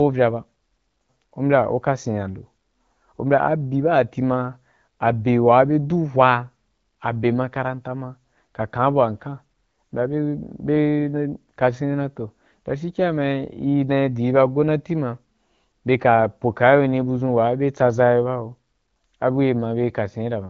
vya ba, u mbya u kasen yna ndo, u mbya a byi ba da ti ma a be wa be du hwa a be makaranta ka kan bu wa kan kan mbya bye bye bye kasin bi ma dan to da shi ke ai ma, dan yi di’i dan i ba gonnati ma bye ka pokabe wani buzun wa be tsaza’ì yo ba ma ho abuli ma i kasin ya ma,